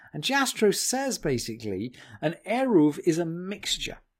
And Jastrow says basically an eruv is a mixture.